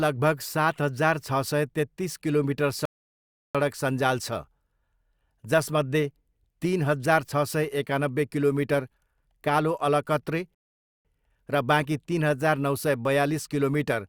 लगभग सात हजार छ सय तेत्तिस किलोमिटर सडक सञ्जाल छ, जसमध्ये तिन हजार छ सय एकानब्बे किलोमिटर कालो अलकत्रे र बाँकी तिन हजार नौ सय बयालिस किलोमिटर